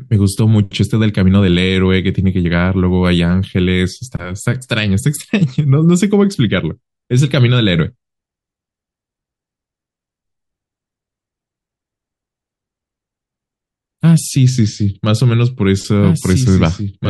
me gustó mucho este del camino del héroe que tiene que llegar, luego hay ángeles, está, está extraño, está extraño, no, no sé cómo explicarlo. Es el camino del héroe. Ah, sí, sí, sí, más o menos por eso, por eso va.